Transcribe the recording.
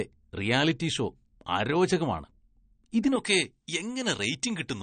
Reality show അരോചകമാണ്, ഇതിനൊക്കെ എങ്ങനെ റേറ്റിങ് കിട്ടുന്നു?